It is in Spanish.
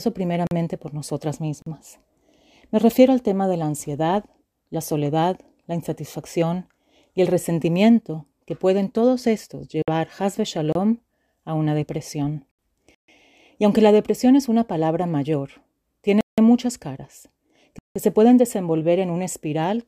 primeramente por nosotras mismas. Me refiero al tema de la ansiedad, la soledad, la insatisfacción y el resentimiento que pueden todos estos llevar Hasbe Shalom a una depresión. Y aunque la depresión es una palabra mayor, tiene muchas caras, que se pueden desenvolver en una espiral